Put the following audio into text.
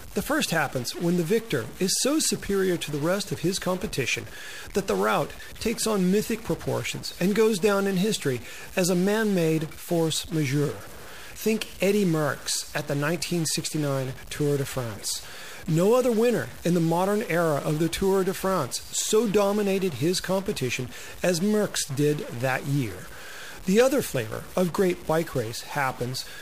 The first happens when the victor is so superior to the rest of his competition that the route takes on mythic proportions and goes down in history as a man made force majeure. Think Eddie Merckx at the 1969 Tour de France. No other winner in the modern era of the Tour de France so dominated his competition as Merckx did that year. The other flavor of great bike race happens